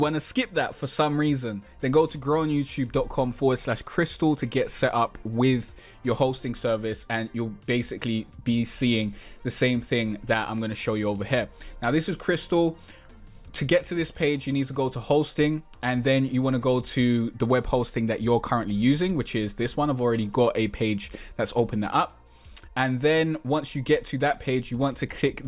want to skip that for some reason, then go to growonyoutube.com forward slash Krystal to get set up with your hosting service and you'll basically be seeing the same thing that I'm going to show you over here. Now this is Krystal. To get to this page, you need to go to hosting and then you want to go to the web hosting that you're currently using, which is this one. I've already got a page that's opened that up. And then once you get to that page, you want to click